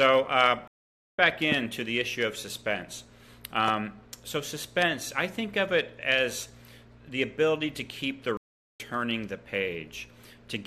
So, uh, back into the issue of suspense. Um, so, suspense, I think of it as the ability to keep the turning the page, to